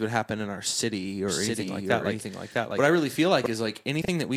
would happen in our city or anything like that. Like what I really feel like is like anything that we